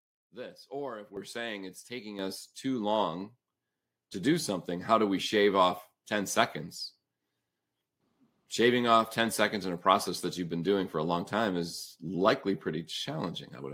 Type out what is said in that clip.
this. Or if we're saying it's taking us too long to do something, how do we shave off 10 seconds? Shaving off 10 seconds in a process that you've been doing for a long time is likely pretty challenging, I would